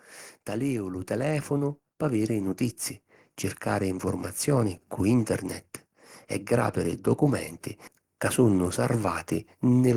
talìu lu telèfonu p'aviri nutizi, circari informazioni cu internet e gràpiri documenti ca sunnu sarvati nni